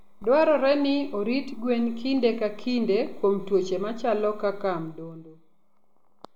Dwarore ni orit gwen kinde ka kinde kuom tuoche machalo kaka mdondo.